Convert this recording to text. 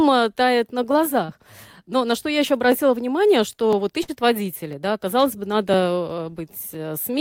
сумма тает на глазах. Но на что я еще обратила внимание, что вот ищет водители, да, казалось бы, надо э, быть э,